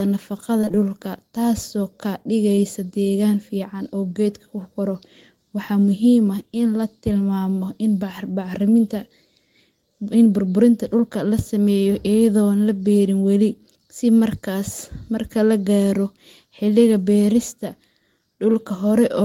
nafaqada dhulka, taasoo ka dhigaysa deegaan fiican oo geedku ku koro. Waxaa muhiim ah in la tilmaamo in burburinta dhulka la sameeyo iyadoo aan la beerin weli, si markaas marka la gaaro xilligii beerista, dhulku horey